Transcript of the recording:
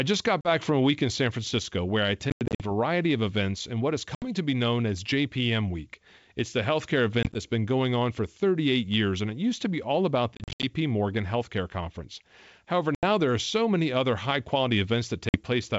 just got back from a week in San Francisco where I attended a variety of events in what is coming to be known as JPM Week. It's the healthcare event that's been going on for 38 years, and it used to be all about the JP Morgan Healthcare Conference. However, now there are so many other high quality events that take place that